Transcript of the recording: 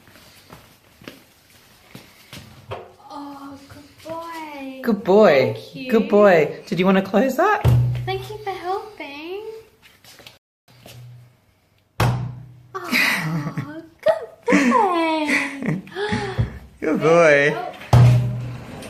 Good boy. Good boy. Did you want to close that? Thank you for helping. good boy. good boy.